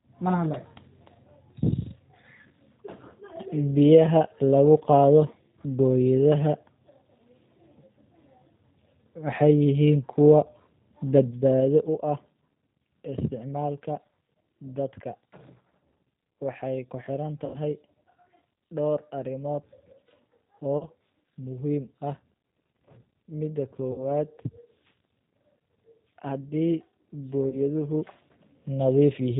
Biyaha lagugado boyadaha waxay yixiin kuwa badbado u ah isticmalka dadka, waxay kuhirantahay door arimod oo muxiim ah, mida kowad hadhii biyahudu nadiif yihiin,